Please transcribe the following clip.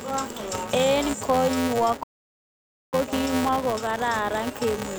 Eng konywon kokimokokararan kemwechi.